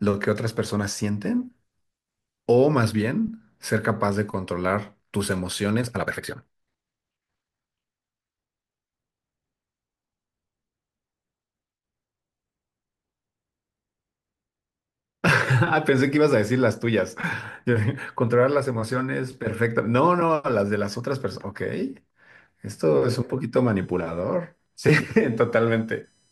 lo que otras personas sienten o más bien ser capaz de controlar tus emociones a la perfección. Ah, pensé que ibas a decir las tuyas. Yo dije, Controlar las emociones perfecta. No, no, las de las otras personas. Ok, esto es un poquito manipulador. Sí, totalmente.